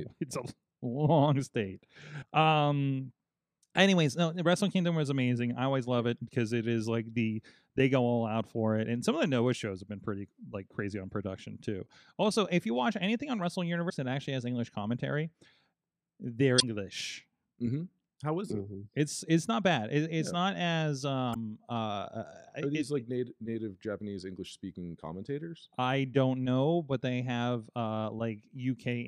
It's a long state. Um, anyways, no, Wrestling Kingdom was amazing. I always love it because it is like the they go all out for it, and some of the Noah shows have been pretty like crazy on production too. Also, if you watch anything on Wrestling Universe that actually has English commentary, they're English. Mm-hmm. How is it? Mm-hmm. It's it's not bad. It, it's yeah. not as um uh. uh Are these it, like native Japanese English speaking commentators? I don't know, but they have uh like UK